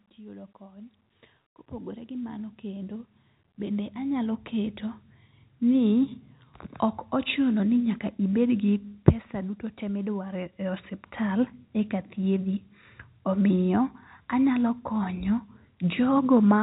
tiyudo kony. Kopogore gi mano kendo, bende anyalo keto ni ok ochuno ni nyaka ibed gi pesa duto te midware e osiptal eka thiedhi. Omiyo anyalo konyo jgo ma